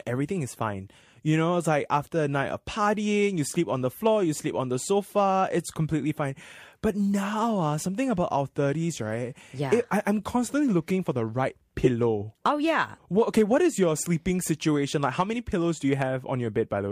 everything is fine. You know, it's like after a night of partying, you sleep on the floor, you sleep on the sofa, it's completely fine. But now, uh, something about our thirties, right? Yeah. It, I, I'm constantly looking for the right pillow. oh yeah. Well, okay, what is your sleeping situation like? How many pillows do you have on your bed, by the